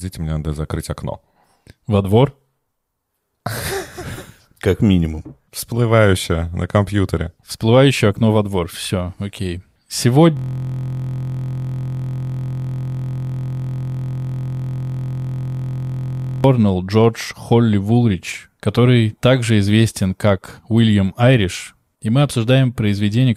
мне надо закрыть окно. Во двор? Как минимум. Всплывающее на компьютере. Всплывающее окно во двор. Все, окей. Сегодня Корнелл Джордж Холли Вулрич, который также известен как Уильям Айриш. И мы обсуждаем произведение,